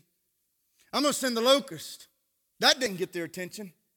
I'm going to send the locust. That didn't get their attention.